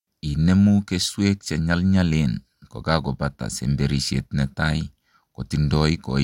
Inemu keswek che nyalnyalen kokebata semberisiet netai kotindoi